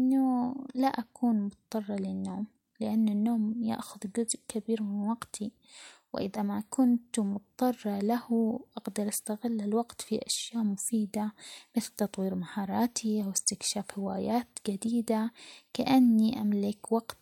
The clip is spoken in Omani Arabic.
إنه لا أكون مضطرة للنوم؛ لأن النوم ياخذ جزء كبير من وقتي ،وإذا ما كنت مضطرة له أقدر أستغل الوقت في اشياء مفيدة، مثل تطوير مهاراتي ،واستكشاف هوايات جديدة كأني أملك وقت